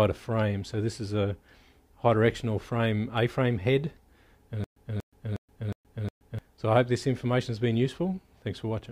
a frame. So this is a high directional frame A-frame head and So I hope this information has been useful. Thanks for watching.